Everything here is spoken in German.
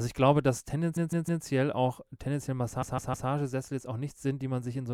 ich glaube, dass tendenziell auch tendenziell Massagesessel jetzt auch nichts sind, die man sich in so